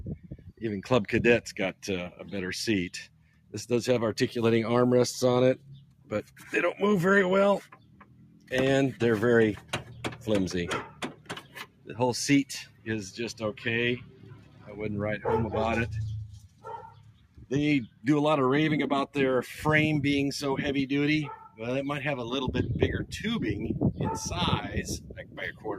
Even Cub Cadet's got uh, a better seat. This does have articulating armrests on it, but they don't move very well and they're very flimsy. The whole seat is just okay. I wouldn't write home about it. They do a lot of raving about their frame being so heavy duty. Well, it might have a little bit bigger tubing in size, like by a quarter